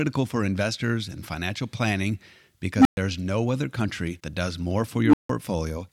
critical for investors and financial planning because there's no other country that does more for portfolio